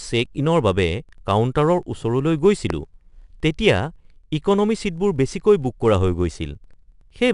চেক-ইনৰ বাবে কাউণ্টাৰৰ ওচৰলৈ গৈছিলো তেতিয়া ইকন’মী ছিটবোৰ বেছিকৈ বুক কৰা হৈ গৈছিল,